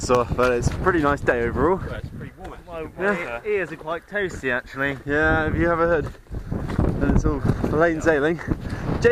but it's a pretty nice day overall. Well, it's pretty warm. My yeah. ears are quite toasty actually. Yeah, have you ever heard? And it's all plain sailing.